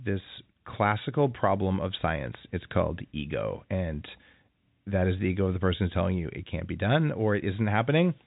this classical problem of science. It's called ego, and that is the ego of the person telling you it can't be done or it isn't happening.